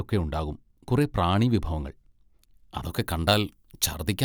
ഉണ്ടാകും കുറേ പ്രാണി വിഭവങ്ങൾ, അതൊക്കെ കണ്ടാൽ ഛർദിക്കാൻ